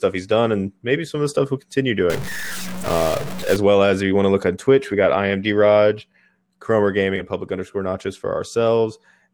stuff he's done and maybe some of the stuff he'll continue doing. Uh, as well as if you want to look on Twitch, we got IMD Raj, Chromer Gaming, and Public underscore Nachos for ourselves.